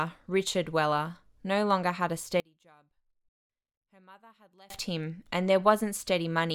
Richard Weller, no longer had a steady job. Her mother had left him, and there wasn't steady money